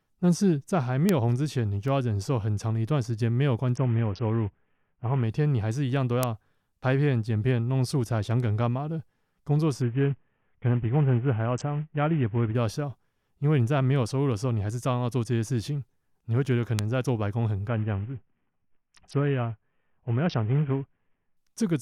但是在还没有红之前，你就要忍受很长的一段时间没有观众、没有收入，然后每天你还是一样都要拍片、剪片、弄素材、想梗干嘛的。工作时间可能比工程师还要长，压力也不会比较小，因为你在没有收入的时候，你还是照样要做这些事情，你会觉得可能在做白工很干这样子。所以啊，我们要想清楚。这个